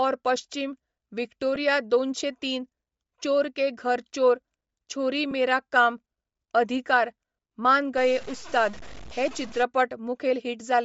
और Paschim, Victoria दोनशें तीन, चोर के घर चोर, छोरी मेरा काम, अधिकार, मान गये उस्ताद हे चित्रपट मुखेल हिट जाले.